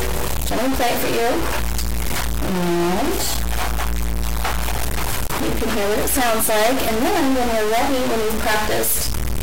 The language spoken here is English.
so I'm going to play it for you, and you can hear what it sounds like. And then when you're ready, when you've practiced